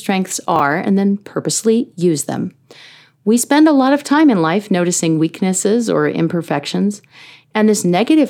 strengths are and then purposely use them. We spend a lot of time in life noticing weaknesses or imperfections, and this negative